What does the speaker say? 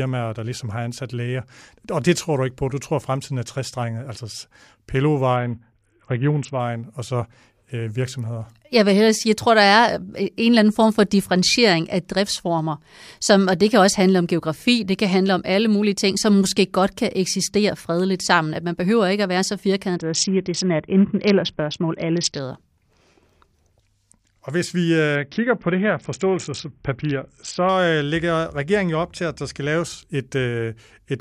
firmaer, der ligesom har ansat læger. Og det tror du ikke på. Du tror, at fremtiden er træstrenget, altså pillovejen, regionsvejen, og så øh, virksomheder? Jeg vil hellere sige, jeg tror, der er øh, en eller anden form for differentiering af driftsformer, som, og det kan også handle om geografi, det kan handle om alle mulige ting, som måske godt kan eksistere fredeligt sammen. At man behøver ikke at være så firkantet og sige, at det er sådan et enten eller spørgsmål alle steder. Og hvis vi øh, kigger på det her forståelsespapir, så øh, lægger regeringen jo op til, at der skal laves et, øh, et